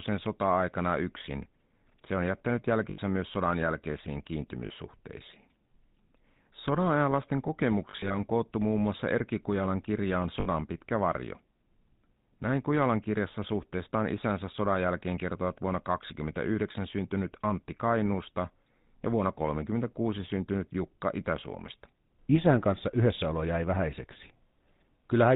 usein sota-aikana yksin. Se on jättänyt jälkensä myös sodan jälkeisiin kiintymyssuhteisiin. Sodan ajan lasten kokemuksia on koottu muun muassa Erki Kujalan kirjaan Sodan pitkä varjo. Näin Kujalan kirjassa suhteestaan isänsä sodan jälkeen kertovat vuonna 1929 syntynyt Antti Kainuusta ja vuonna 1936 syntynyt Jukka Itä-Suomesta. Isän kanssa yhdessäolo jäi vähäiseksi. Kyllähän